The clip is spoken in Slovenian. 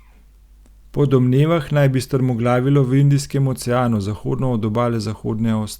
Po domnevah naj bi strmoglavilo v Indijskem oceanu zahodno od obale Zahodne